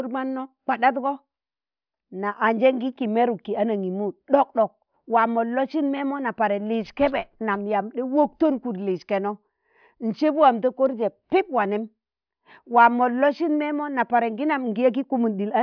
manna kwadadgọ, na anjengi ki mẹrụk anaṇgimu ɗọk ɗọk waa mon losin mẹmụ na pari liiz kebi nam. yamb ɗa wokton kud liiz kẹnọ nsẹb waam ta korje pip waa nẹm, waa mọn losin memo na pari ngi nam ngi kumun ɗil